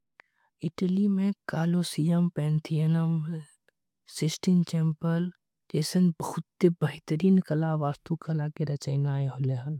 Colosseum Pantheon, Sistine. Chapel के बेहतरीन कला वास्तुकला के रचयिता छे।